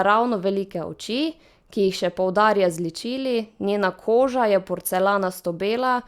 naravno velike oči, ki jih še poudarja z ličili, njena koža je porcelanasto bela